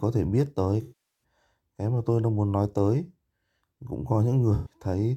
có thể biết tới cái mà tôi đang muốn nói tới. Cũng có những người thấy